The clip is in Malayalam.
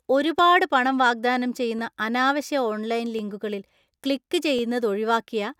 ഒരുപാട് പണം വാഗ്ദാനം ചെയ്യുന്ന അനാവശ്യ ഓൺലൈൻ ലിങ്കുകളിൽ ക്ലിക്കുചെയ്യുന്നത് ഒഴിവാക്കിയാ